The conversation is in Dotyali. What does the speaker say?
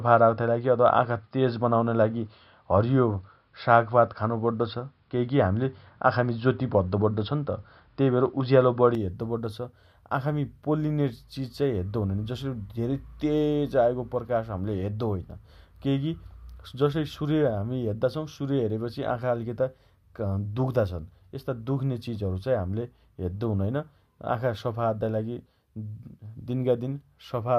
सफा राख्ताइ लागि अथवा आँखा तेज बनाउनाइ लागि हरियो सागपात खानो पड्डो छ । केइकी हम्ले आँखामी ज्योति भद्दो पड्डो छन्त । तेइ भएर उज्यालो बढी हेद्द पड्डो छ । आँखामी पोल्लिने चिज चाइ हेद्दो हुनैनन । जसरी धेरै तेज आएको प्रकाश हम्ले हेद्दो होइन । केइ की जसरी सूर्य हामी हेद्दा छौं सूर्य हेरेपछि आँखा अलिकता दुख्दा छन् । यस्ता दुख्देचिजहरु चाइ हम्ले हेद्दो हुनैनन् । आँखा सफा अद्दाइ लागि दिनका दिन सफा